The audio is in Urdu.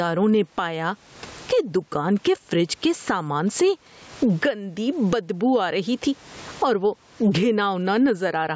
نے پایا کہ دکان کے فریج کے سامان سے گندی بدبو آ رہی تھی اور وہ گھناؤنا نظر آ